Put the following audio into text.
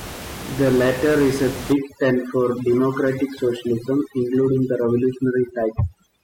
The latter is a big tent for Democratic Socialism, including the Revolutionary type.